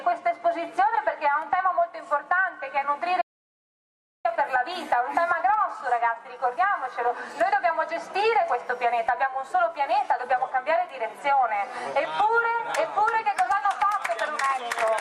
questa esposizione perché è un tema molto importante che è nutrire per la vita, un tema grosso ragazzi, ricordiamocelo. Noi dobbiamo gestire questo pianeta, abbiamo un solo pianeta, dobbiamo cambiare direzione. Eppure, eppure